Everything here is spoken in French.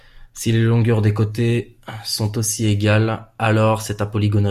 Si les longueurs des côtés sont aussi égales, alors c'est un polygone